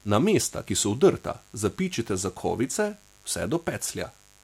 Na mesta, ki so vdrta, zapičite zakovice, vse do peclja.